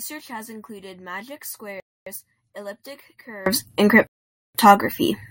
research has included magic squares, elliptic curves, and cryptography.